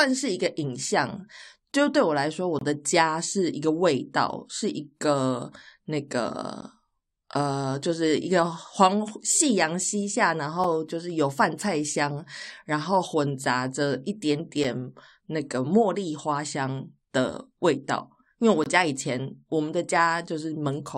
是一个影像，就对我来说，我的家是一个味道，是一个那个，呃，就是一个黄夕阳西下，然后就是有饭菜香，然后混杂着一点点那个茉莉花香的味道。因为我家以前我们的家就是门口